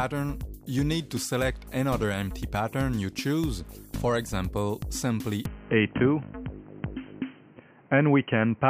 pattern, you need to select another empty pattern you choose, for example, simply A2, and we can